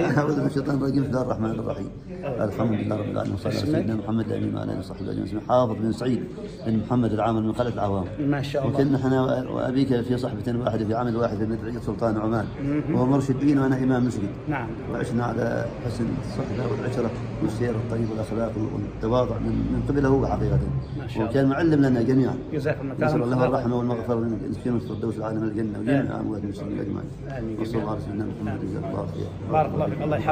اعوذ من الشيطان الرجيم بسم الله الرحمن الرحيم الحمد لله رب العالمين وصلى على سيدنا محمد الامين وعلى اله وصحبه اجمعين حافظ بن سعيد بن محمد العامل من خلف العوام ما شاء الله وكنا احنا وابيك في صحبه واحده في عمل واحد في مدرسه سلطان عمان وهو مرشد دين وانا امام مسجد نعم وعشنا على حسن الصحبه والعشره والسير الطيب والاخلاق والتواضع من من قبله هو حقيقه ما شاء الله وكان معلم لنا جميعا جزاكم الله خير نسال الله الرحمه والمغفره لنا الفردوس العالم الجنه وجميع اموات المسلمين اجمعين امين وصلى الله على سيدنا محمد الله بارك الله فيك الله